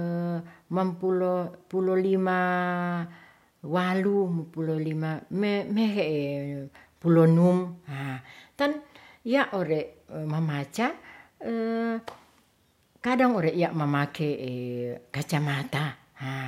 mapulo lima, mehe pulonum. ton ya ore' mamaca kadang ore iya' mamake kacamata.